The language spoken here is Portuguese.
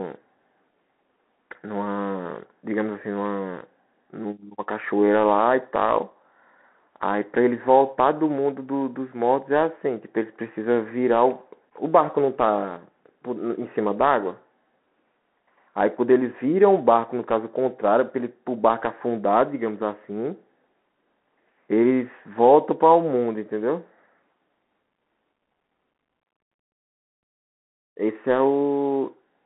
numa, digamos assim, numa, numa cachoeira lá e tal. Aí pra eles voltar do mundo do- dos mortos é assim, tipo, eles precisam virar o, o barco não tá pu- em cima d'água. Aí quando eles viram o barco, no caso contrário, pra ele, pro barco afundar, digamos assim, eles voltam para o mundo, entendeu? Esse é o